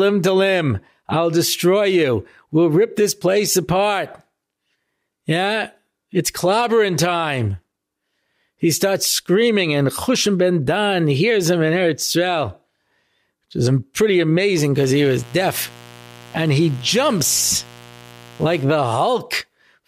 limb to limb. I'll destroy you. We'll rip this place apart." Yeah, it's clobbering time. He starts screaming, and Chushim ben Dan hears him in Eretz Israel which is pretty amazing because he was deaf. And he jumps like the Hulk